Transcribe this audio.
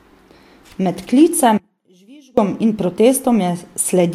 Medklicem, žvižgom in protestom je